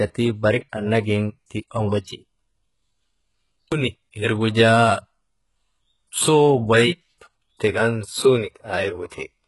ti barik annagin ti oŋoji, sunikirgu jaa suu wak tik an sunik irgu ti,